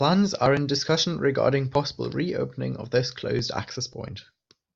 Plans are in discussion regarding possible re-opening of this closed access point.